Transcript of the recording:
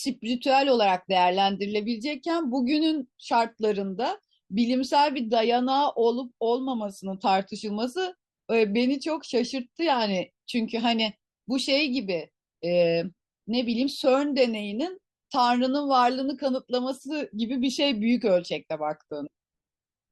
spiritüel olarak değerlendirilebilecekken bugünün şartlarında bilimsel bir dayanağı olup olmamasının tartışılması e, beni çok şaşırttı yani. Çünkü hani bu şey gibi e, ne bileyim CERN deneyinin Tanrı'nın varlığını kanıtlaması gibi bir şey büyük ölçekte baktığında.